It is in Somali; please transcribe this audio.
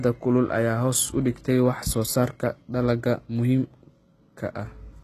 kulul ayaa hoos u dhigtay wax soo saarka dalagyada muhiimka ah.